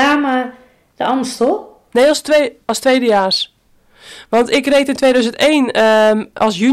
de Amstel? Nee, als, twee, als tweedejaars. Want ik reed in 2001 ehm, als